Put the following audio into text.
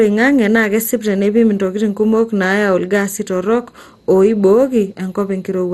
oloingange naa kesip teneipim ntokitin kumok naayau ilgaasi torok oibooki enkop enkirowuaj.